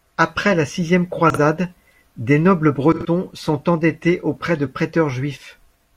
Après la sixième croisade, des nobles bretons sont endettés auprès de prêteurs juifs.